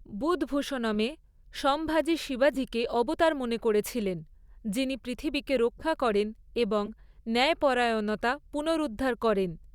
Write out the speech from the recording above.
বুধভূষণমে, সম্ভাজি শিবাজীকে অবতার মনে করেছিলেন, যিনি পৃথিবীকে রক্ষা করেন এবং ন্যায়পরায়ণতা পুনরুদ্ধার করেন।